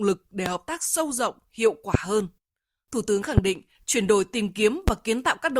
lực để hợp tác sâu rộng, hiệu quả hơn. Thủ tướng khẳng định chuyển đổi tìm kiếm và kiến tạo các động